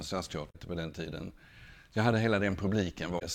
Stadsteater hette på den tiden. Jag hade hela den publiken var gäster,